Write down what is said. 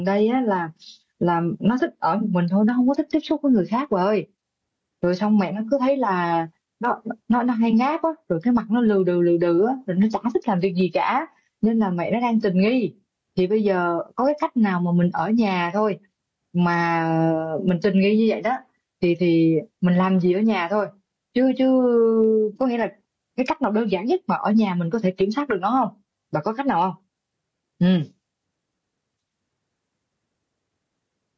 đây á là là nó thích ở một mình thôi nó không có thích tiếp xúc với người khác rồi rồi xong mẹ nó cứ thấy là nó nó nó hay ngáp á rồi cái mặt nó lừ đừ lừ đừ á rồi nó chả thích làm việc gì cả nên là mẹ nó đang tình nghi thì bây giờ có cái cách nào mà mình ở nhà thôi mà mình tình nghi như vậy đó thì thì mình làm gì ở nhà thôi chứ chứ có nghĩa là cái cách nào đơn giản nhất mà ở nhà mình có thể kiểm soát được nó không bà có cách nào không ừ